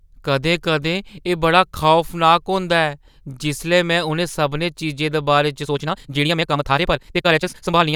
कदें-कदें एह् बड़ा खौफनाक होंदा ऐ जिसलै मैं उ'नें सभनें चीजें दे बारे च सोचनां जेह्ड़ियां में कम्म-थाह्‌रै पर ते घरै च सम्हालनियां